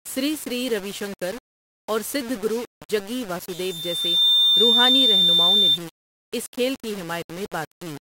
سری سری روی شنکر، اور سدھ گرو جگّی واسودیو جیسے روحانی رہنماؤں نے بھی اس کھیل کی حمایت میں بات کی۔